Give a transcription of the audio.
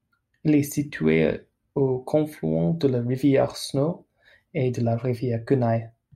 Elle est située au confluent de la rivière Snow et de la rivière Kenai.